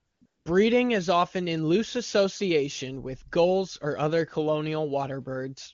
Breeding is often in loose association with gulls or other colonial water birds.